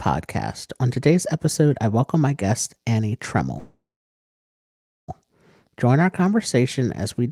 podcast. On today's episode, I welcome my guest, Annie Tremmel. Join our conversation as we